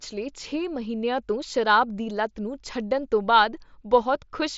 ਪਿਛਲੇ ਛੇ ਮਹੀਨਿਆਂ ਤੋਂ ਸ਼ਰਾਬ ਦੀ ਲਤ ਨੂੰ ਛੱਡਣ ਤੋਂ ਬਾਅਦ ਬਹੁਤ ਖ਼ੁਸ਼